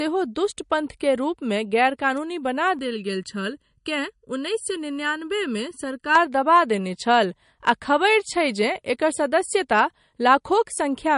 सेहो "दुष्ट पन्थ" के रूपमे गैरकानूनी बना देल गेल छल, केँ उन्नैस सए निन्यानबेमे सरकार दबा देने छल आ खबरि छै जे एकर सदस्यता लाखोक संख्यामे